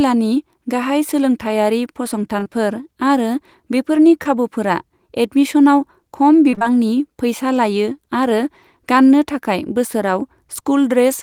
जिल्लानि गाहाय सोलोंथायारि फसंथानफोर आरो बेफोरनि खाबुफोरा एदमिस'नआव खम बिबांनि फैसा लायो आरो गाननो थाखाय बोसोराव स्कुल ड्रेस